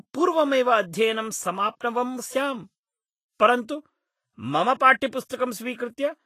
पूर्वमेव अध्ययनं समाप्नवं स्यां, परन्तु मम पाठ्यपुस्तकं स्वीकृत्य